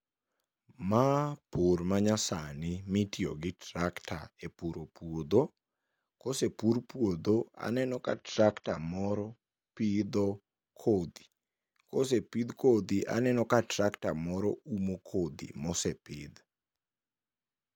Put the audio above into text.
Ma pur manyasani ma itiyo gi tractor epuro puodho. Ka osepur puodho, aneno ka tractor moro pidho kodhi. Ka osepidh kodhi aneno ka tractor moro umo kodhi ma osepidh.